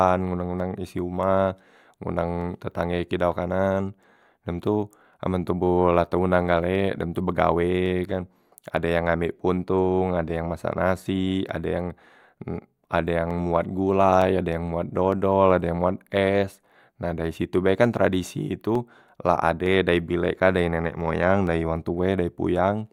ngundang- ngundang isi umah, ngundang tetangge kidau kanan, dem tu amen toboh la te undang gale dem tu begawe tu kan ade yang mbek puntong, ade yang masak nasi, ade yang, ade yang mbuat gulai ade yang mbuat dodol, ade yang mbuat es, nah dari situ be kan tradisi itu la ade dai pilek kan la ade dai nenek moyang, dai wong tue, dai puyang